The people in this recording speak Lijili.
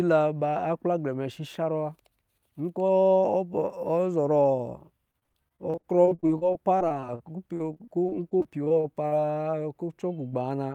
kplagɛmɛ shisarɔ wa nkɔ̄ ɔ zɔrɔ, ɔ krɔ nkpi kɔ para kupi-nkopi wɔ, ɔ para kucɔ kugba na,